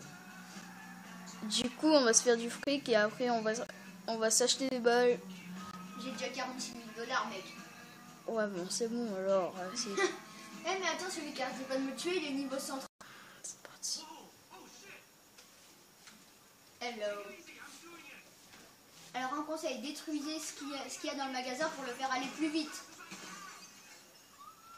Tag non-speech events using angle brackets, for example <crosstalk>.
Du coup, on va se faire du fric et après, on va, on va s'acheter des balles. J'ai déjà 46 000 dollars, mec. Ouais, bon, c'est bon alors. Hein, <laughs> eh, mais attends, celui qui arrive pas de me tuer, il est niveau 130. C'est parti. Hello. Alors, un conseil détruisez ce qu'il y a dans le magasin pour le faire aller plus vite.